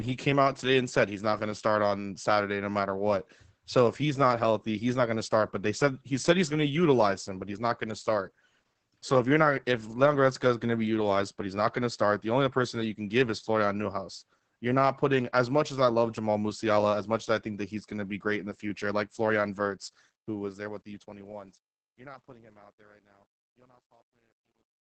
he came out today and said he's not going to start on Saturday no matter what. So if he's not healthy, he's not going to start. But they said he said he's going to utilize him, but he's not going to start. So if you're not, if Leon Goretzka is going to be utilized, but he's not going to start, the only person that you can give is Florian Neuhaus. You're not putting as much as I love Jamal Musiala, as much as I think that he's going to be great in the future, like Florian Wirtz, who was there with the U21s. You're not putting him out there right now. Jonas Hofmann, if he was